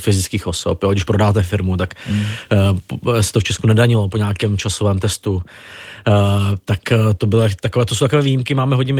fyzických osob. Jo, když prodáte firmu, tak hmm. se to v Česku nedanilo po nějakém časovém testu. Tak to, bylo takové, to jsou takové výjimky, máme hodně